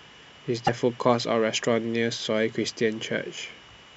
IS There Food Courts Or restaurants near Sion Christian Church